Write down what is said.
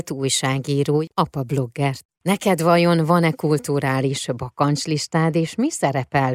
újságíró, apa blogger. Neked vajon van-e kulturális bakancslistád, és mi szerepel